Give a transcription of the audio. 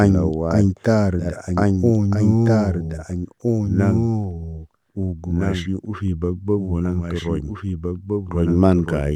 darlaw waad. Ɗar aɲ aɲ tarə de aɲ oɲõ naŋg. Wugu maʃin ufi bag bag go naŋg roɲa.